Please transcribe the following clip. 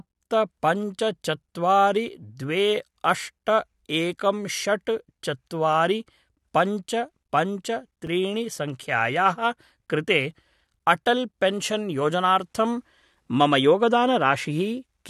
सप्त पञ्च चत्वारि द्वे अष्ट एकम् षट् चत्वारि पञ्च पञ्च त्रीणि सङ्ख्यायाः कृते अटल् पेन्शन् योजनार्थं मम योगदानराशिः